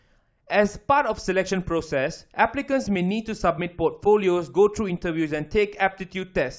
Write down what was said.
as part of the selection process applicants may need to submit portfolios go through interview and take aptitude tests